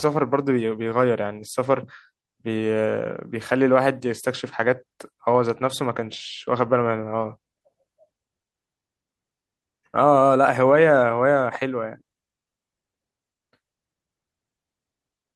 السفر برضه بي- بيغير يعني السفر بي آه، بيخلي الواحد يستكشف حاجات هو ذات نفسه ما كانش واخد باله منها اه اه آه، لا هوايه هوايه حلوه يعني